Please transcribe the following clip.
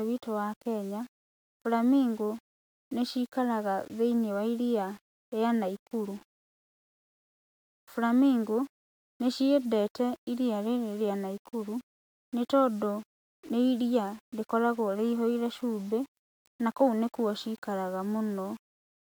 witũ wa Kenya, flamingo nĩcikaraga thĩinĩ wa iria rĩa Naikuru. flamingo, nĩciendete iria rĩrĩ rĩa Naikuru, nĩtondũ nĩ iria rĩkoragwo rĩihũire cumbĩ, na kũu nĩkuo cikaraga mũno.